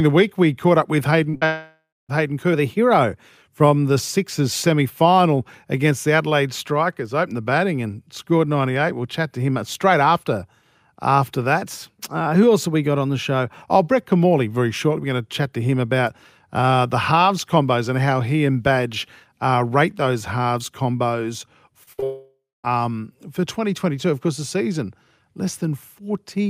the week, we caught up with Hayden Badge Hayden Kerr, the hero from the Sixers semi final against the Adelaide Strikers. Opened the batting and scored 98. We'll chat to him straight after after that. Uh, who else have we got on the show? Oh, Brett Kimmorley, very short. We're going to chat to him about uh, the halves combos and how he and Badge uh, rate those halves combos for um, for 2022. Of course, the season less than 40